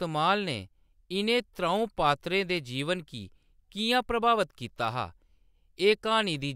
इस्तेमाल ने इʼनें त्र`ऊं पात्रें दे जीवन गी किʼयां प्रभावत कीता हा, एह्‌‌ क्हानी दी